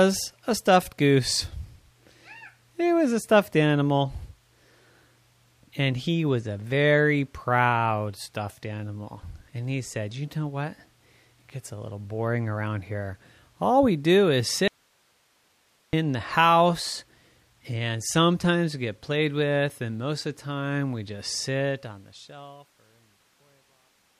was a stuffed goose. He was a stuffed animal and he was a very proud stuffed animal. And he said, You know what? It gets a little boring around here. All we do is sit in the house and sometimes we get played with, and most of the time we just sit on the shelf or in the toy box.